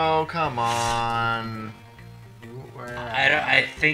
bro. Come on. I, I, think